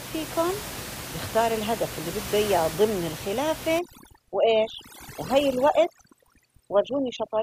فيكم يختار الهدف اللي بده إياه ضمن الخلافة وإيش وهي الوقت ورجوني